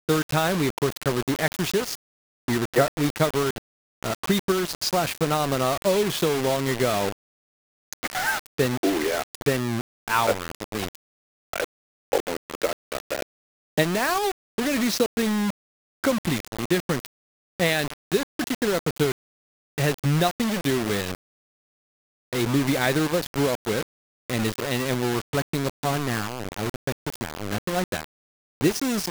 third time. We, of course, covered The Exorcist. We, reco- we covered uh, Creepers slash Phenomena oh so long ago. It's been oh yeah, it's been hours i at least. I've almost forgotten about that. And now we're going to do something completely different. And this particular episode has nothing to do with a movie either of us grew up with and is and, and we're reflecting upon now and how it affects us now nothing like that this is